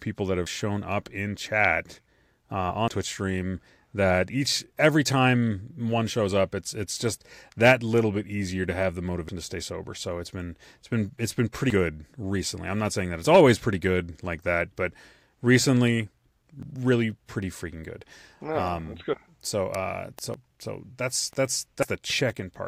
people that have shown up in chat uh, on Twitch stream. That each every time one shows up, it's it's just that little bit easier to have the motivation to stay sober. So it's been it's been it's been pretty good recently. I'm not saying that it's always pretty good like that, but recently really pretty freaking good. Yeah, um, that's good. So uh, so so that's that's that's the check-in part